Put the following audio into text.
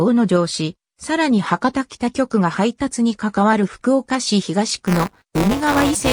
大野城市、さらに博多北局が配達に関わる福岡市東区の海川伊勢